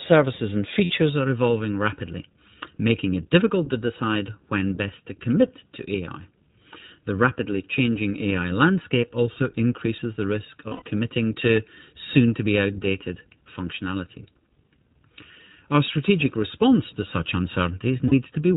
services and features are evolving rapidly, making it difficult to decide when best to commit to AI. The rapidly changing AI landscape also increases the risk of committing to soon to be outdated functionality. Our strategic response to such uncertainties needs to be